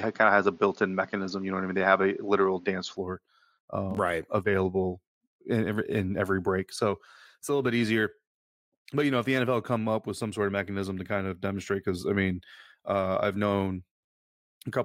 kind of has a built-in mechanism. You know what I mean? They have a literal dance floor, um, right, available in every, in every break, so it's a little bit easier. But you know, if the NFL come up with some sort of mechanism to kind of demonstrate, because I mean, uh, I've known a couple